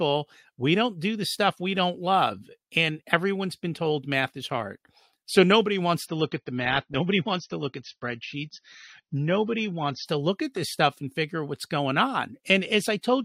people, we don't do the stuff we don't love. And everyone's been told math is hard. So nobody wants to look at the math. Nobody wants to look at spreadsheets. Nobody wants to look at this stuff and figure what's going on. And as I told